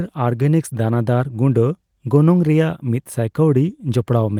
organics ᱫᱟᱱᱟᱫᱟᱨ ᱜᱩᱰᱟᱹ ᱜᱚᱱᱚᱝ ᱨᱮᱭᱟᱜ ᱢᱤᱛ ᱥᱟᱭ ᱠᱟᱣᱰᱤ ᱡᱚᱯᱚᱲᱟᱣᱢᱮ